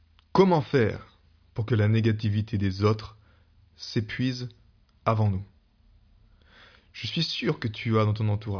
Comment faire pour que la négativité des autres s'épuise avant nous Je suis sûr que tu as dans ton entourage